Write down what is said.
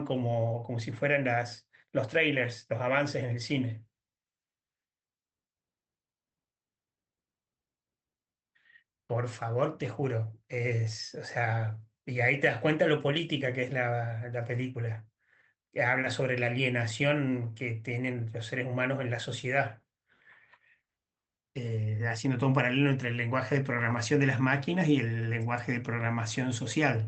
como, como si fueran las, los trailers, los avances en el cine. Por favor, te juro. Es, o sea, y ahí te das cuenta lo política que es la, la película. que Habla sobre la alienación que tienen los seres humanos en la sociedad, eh, haciendo todo un paralelo entre el lenguaje de programación de las máquinas y el lenguaje de programación social.